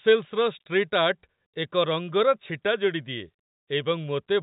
ବ୍ରସେଲ୍ସର street art ଏକ ରଙ୍ଗର ଛିଟା ଯୋଡ଼ିଦିଏ ଏବଂ ମୋତେ